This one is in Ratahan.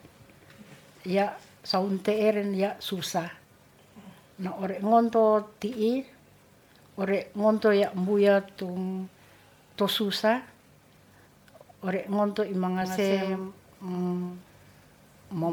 ya' sawunte'e ren ya' susah na ore ngonto ti'i ore ngonto ya' mbuya tum to susah ore ngonto i mangasem